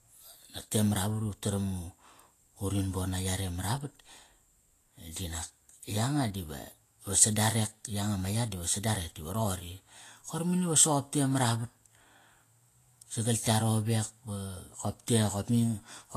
te mara vat ut taram urin bona yare maravat di nak yanga di ve, ve sa darek. Yanga ma yar diva sa darek. E diva roqori koir mani va soqop te mara vat Sagal tka rowek ba qop te qop nging. Qop